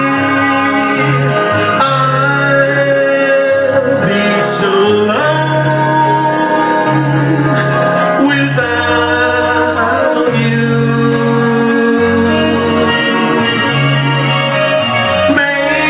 I'll be so long without